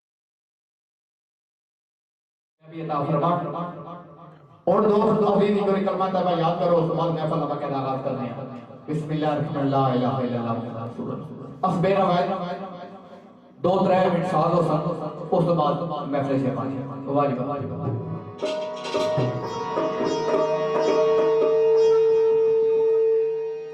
ترقی نے اس راہ بھی چینے کی کمیاب کمیابی اتا فرمان اور دوست عزیز جو بھی نہیں کری کلمہ تبا یاد کرو اس مال میں فرمہ کے ناغات کرنے بسم اللہ الرحمن اللہ الہ الہ الہ الہ رسول اللہ الہ روایت دو ترے منٹ ساتھ ہو سن اس سات بعد محفل شیک واجبہ واجبہ واجبہ